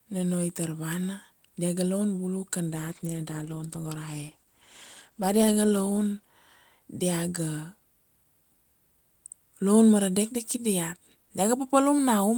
nono itar vana, diaga laun bulu kan dat nina da laun tago ra e. Ba diaga laun, diaga, laun mara dekdeki diat. Diaga papalum na